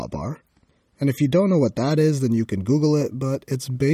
bar. And if you don't know what that is, then you can Google it, but it's